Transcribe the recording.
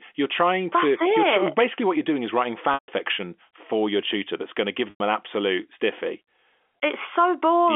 you're trying to you're tr- basically what you're doing is writing fan fiction for your tutor that's going to give an absolute stiffy it's so boring